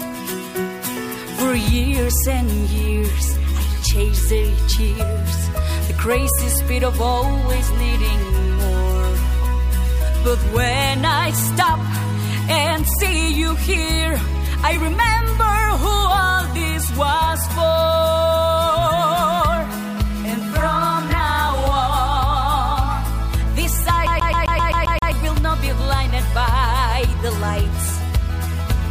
For years and years, I chased the tears, the crazy speed of always needing more. But when I stop and see you here, I remember